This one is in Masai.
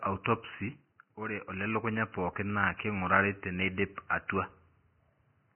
autopsy, ore olelukunya pokin naa kingurari tenidip atwa.